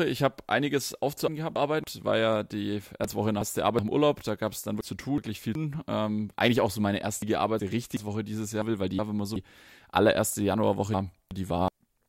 ich habe einiges aufzuarbeiten gehabt. War ja die erste Arbeitswoche nach dem Urlaub. Da gab es dann wirklich viel zu tun. Ähm, eigentlich auch so meine erste richtige Arbeitswoche dieses Jahr, wenn man so will, weil die allererste Januarwoche, die war,